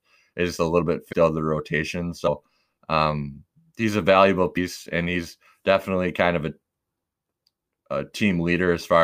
is a little bit phased out of the rotation. So um, he's a valuable piece, and he's definitely kind of a a team leader as far